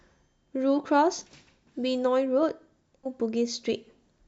Rhu Cross Benoi Road New Bugis Street